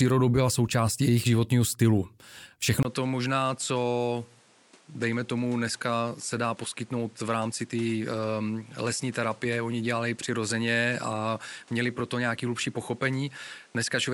přírodou byla součástí jejich životního stylu. Všechno to možná, co dejme tomu, dneska se dá poskytnout v rámci té um, lesní terapie. Oni dělali přirozeně a měli proto nějaké hlubší pochopení. Dneska člověk